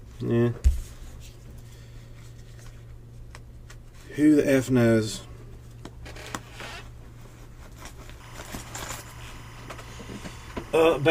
This, yeah. Who the F knows? Uh,